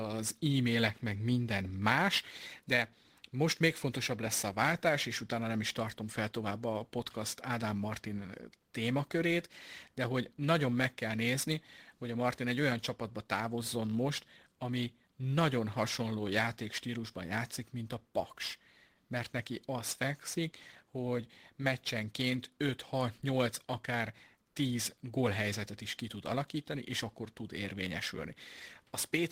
az e-mailek, meg minden más, de most még fontosabb lesz a váltás, és utána nem is tartom fel tovább a podcast Ádám Martin témakörét, de hogy nagyon meg kell nézni, hogy a Martin egy olyan csapatba távozzon most, ami nagyon hasonló játékstílusban játszik, mint a Paks. Mert neki az fekszik, hogy meccsenként 5-6-8 akár 10 gólhelyzetet is ki tud alakítani, és akkor tud érvényesülni. A